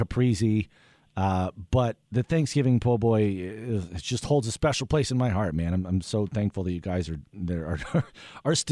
caprese. Uh, but the Thanksgiving po' boy it just holds a special place in my heart, man. I'm, I'm so thankful that you guys are there are are still